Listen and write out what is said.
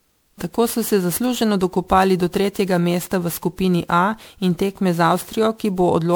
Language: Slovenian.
Tako so se zasluženo dokopali do tretjega mesta v skupini A in tekme z Avstrijo, ki bo